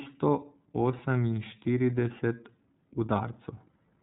Tristo oseminštirideset udarcev.